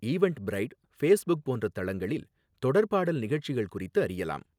Eventbrite, Facebook போன்ற தளங்களில் தொடர்பாடல் நிகழ்ச்சிகள் குறித்து அறியலாம்.